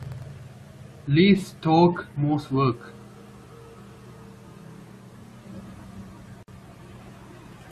Least talk most work.